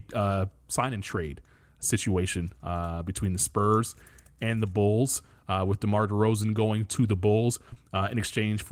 a uh, sign and trade situation uh, between the Spurs and the Bulls. Uh, with DeMar DeRozan going to the Bulls uh, in exchange